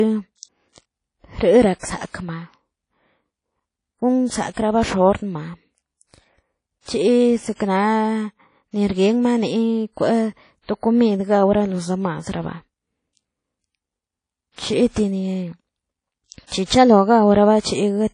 rerakzakꞌma, gonkrakamasak xotma bchi sekna nierguen mani kwe to komid gawra los demás' kieteni chichaogalo baregche